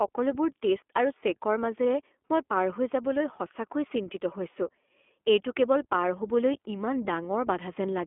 সকলোবোৰ টেষ্ট আৰু চে'কৰ মাজেৰে মই পাৰ হৈ যাবলৈ সঁচাকৈয়ে চিন্তিত হৈছো। এইটো কেৱল পাৰ হ'বলৈ ইমান ডাঙৰ বাধা যেন